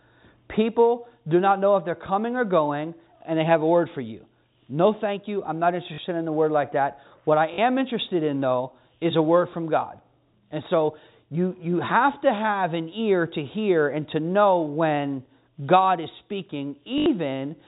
People do not know if they're coming or going, and they have a word for you. No, thank you. I'm not interested in the word like that. What I am interested in, though, is a word from God. And so you, you have to have an ear to hear and to know when God is speaking, even